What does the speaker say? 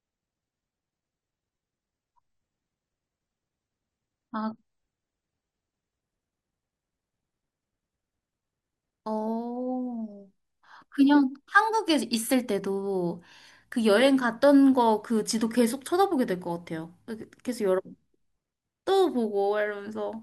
아, 어. 그냥 한국에 있을 때도 그 여행 갔던 거 그 지도 계속 쳐다보게 될 것 같아요. 그 계속 여러 번또 보고 이러면서.